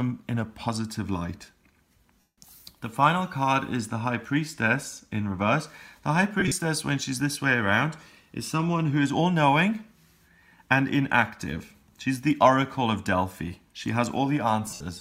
them in a positive light. The final card is the High Priestess in reverse. The High Priestess, when she's this way around, is someone who is all-knowing, and inactive. She's the Oracle of Delphi. She has all the answers.